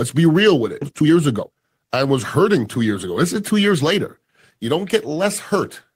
Let's be real with it. old two years ago and was hurting two years ago. This is two years later. You don't get less hurt.